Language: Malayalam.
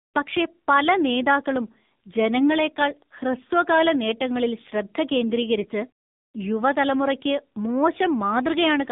പക്ഷേ പല നേതാക്കളും ജനങ്ങളേക്കാൾ ഹ്രസ്വകാല നേട്ടങ്ങളിൽ ശ്രദ്ധ കേന്ദ്രീകരിച്ച് യുവതലമുറയ്ക്ക് മോശം മാതൃകയാണ്